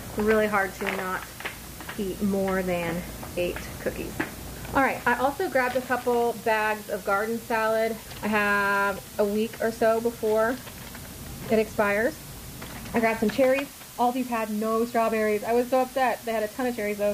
Really hard to not eat more than eight cookies. All right, I also grabbed a couple bags of garden salad. I have a week or so before it expires. I grabbed some cherries. Aldi's had no strawberries. I was so upset. They had a ton of cherries though,